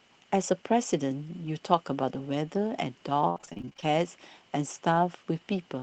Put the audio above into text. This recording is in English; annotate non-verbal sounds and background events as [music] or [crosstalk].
[noise] as a President you talk about the weather and dogs and cats and stuff with people